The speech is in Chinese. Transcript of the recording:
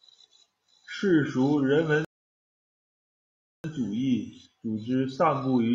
世俗人文主义组织散布于